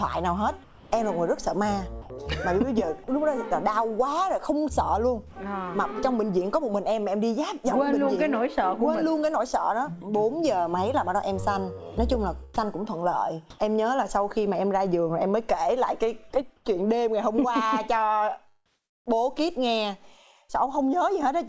thoại nào hết em là người rất sợ ma mà bây giờ lúc đó là đau quá rồi không sợ luôn à. mà trong bệnh viện có một mình em mà em đi giáp dọc quên bệnh luôn viện. cái nỗi sợ của quên mình. luôn cái nỗi sợ đó 4 giờ mấy là bắt đầu em sanh nói chung là sanh cũng thuận lợi em nhớ là sau khi mà em ra giường rồi em mới kể lại cái cái chuyện đêm ngày hôm qua cho bố kiết nghe sao ông không nhớ gì hết đó